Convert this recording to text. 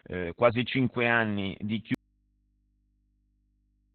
eh, quasi cinque anni di